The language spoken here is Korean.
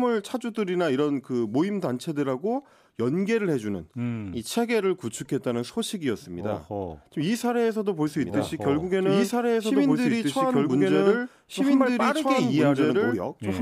화물 차주들이나 이런 그 모임 단체들하고 연계를 해주는 음. 이 체계를 구축했다는 소식이었습니다. 어허. 지금 이 사례에서도 볼 수 있듯이 결국에는 시민들이 처한 문제를 좀한발 빠르게 이해하려는 노력, 예.